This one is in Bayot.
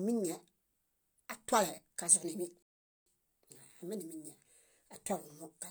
Bumiñe atuale kazunimi. Aminimiñe atuale ómuo